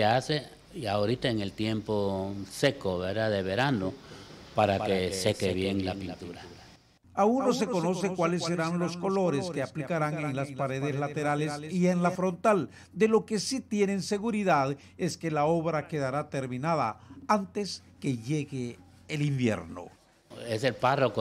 hace y ahorita en el tiempo seco, ¿verdad? De verano, para que seque bien la pintura. Aún no se conoce cuáles serán los colores que aplicarán en las paredes laterales y en la frontal. De lo que sí tienen seguridad es que la obra quedará terminada antes que llegue el invierno. Es el párroco